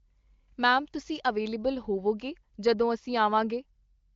ma'am ਤੁਸੀਂ ਅਵੇਲੇਵਲ ਹੋਵੋਗੇ, ਜਦੋਂ ਅਸੀਂ ਆਵਾਂਗੇ